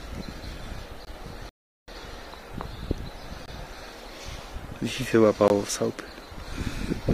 Wifi się wyłapało w sałpy.